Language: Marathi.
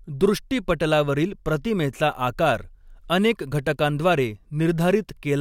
दृष्टिपटलावरील प्रतिमेचा आकार अनेक घटकांद्वारे निर्धारित केला